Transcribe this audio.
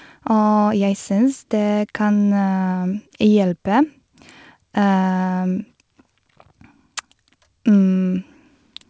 Og jeg syns det kan hjelpe Jeg vet ikke.